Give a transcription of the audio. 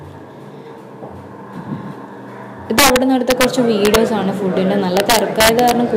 ഇത് അവിടെ നിന്ന് എടുത്ത കുറച്ച് വീഡിയോസാണ് ഫുഡിൻ്റെ നല്ല തിരക്കായത് കാരണം